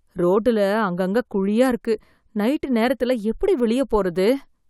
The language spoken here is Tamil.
ரோட்டுல அங்க, அங்க குழியா இருக்கு, நைட் நேரத்துல எப்படி வெளிய போறது?